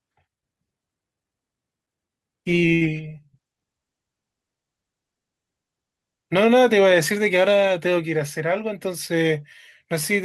Y no, nada, te iba a decir de que ahora tengo que ir a hacer algo, entonces no sé si